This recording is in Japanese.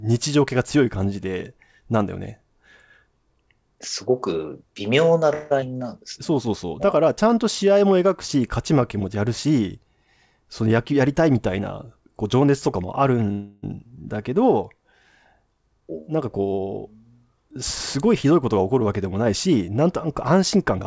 日常系が強い感じで、なんだよね。すごく微妙なランなんです、ね、そうそうそう。だからちゃんと試合も描くし、勝ち負けもやるし、その野球やりたいみたいな、こう情熱とかもあるんだけど、なんかこう、すごいひどいことが起こるわけでもないし、なんとなく安心感が